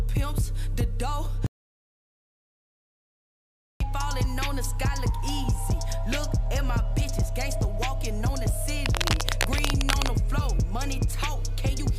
pimps, the dough, fallin' on the skyline.